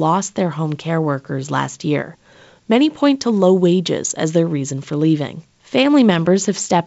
lost their home care workers last year. Many point to low wages as their reason for leaving. Family members have stepped